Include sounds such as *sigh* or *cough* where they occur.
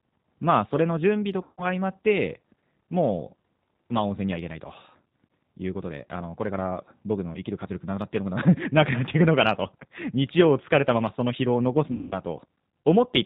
まあそれの準備と相まってもうまあ温泉には行けないということであのこれから僕の生きる活力なくなっていくのかな *laughs* なくなっていくのかなと日曜を疲れたままその疲労を残すなと思ってい